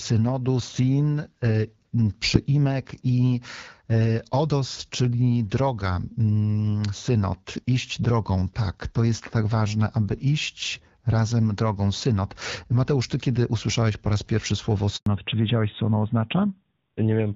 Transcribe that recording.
synodu, sin, przyimek i E, odos, czyli droga, mm, synod, iść drogą, tak, to jest tak ważne, aby iść razem drogą, synod. Mateusz, ty kiedy usłyszałeś po raz pierwszy słowo synod, czy wiedziałeś, co ono oznacza? Nie miałem